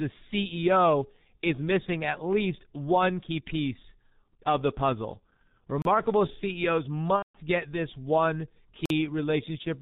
the CEO is missing at least one key piece of the puzzle. Remarkable CEOs must get this one key relationship